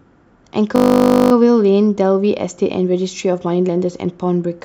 Anchorvale Lane Dalvey Estate and Registry of Moneylenders and Pawnbrokers